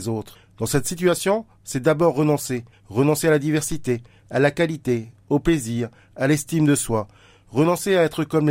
autres Dans cette situation, c'est d'abord renoncer, renoncer à la diversité, à la qualité, au plaisir, à l'estime de soi, renoncer à être comme